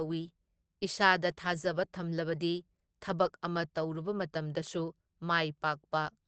ꯂꯧꯏ, ꯏꯁꯥꯗ ꯊꯥꯖꯕ ꯊꯝꯂꯕꯗꯤ ꯊꯕꯛ ꯑꯃ ꯇꯧꯔꯨꯕ ꯃꯇꯝꯗꯁꯨ ꯃꯥꯏ ꯄꯥꯛꯄ